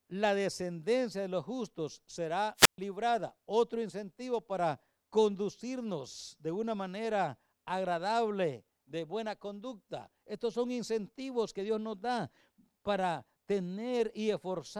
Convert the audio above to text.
la descendencia de los justos será librada. Otro incentivo para conducirnos de una manera agradable, de buena conducta. Estos son incentivos que Dios nos da para tener y